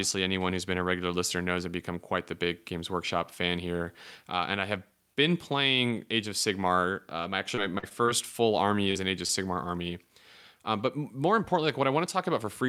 Obviously, anyone who's been a regular listener knows I've become quite the big Games Workshop fan here, uh, and I have been playing Age of Sigmar. Um, actually, my, my, first full army is an Age of Sigmar army. Um, but more importantly, like what I want to talk about for